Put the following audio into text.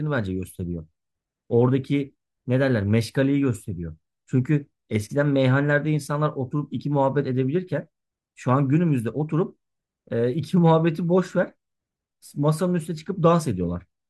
bence gösteriyor. Oradaki ne derler meşgaleyi gösteriyor. Çünkü eskiden meyhanelerde insanlar oturup iki muhabbet edebilirken şu an günümüzde oturup e, iki muhabbeti boş ver masanın üstüne çıkıp dans ediyorlar.